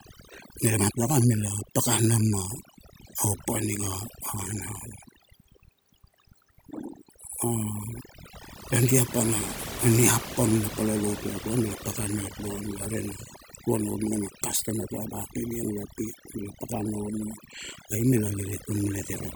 mila van utuaka nula pakana ma a opaning a an a aniapang aniapang na pala lotu a tua mila paka na atua. Mila re na voro na kastam ava kavieng la pit mila pakana ono ai mila lilikun malet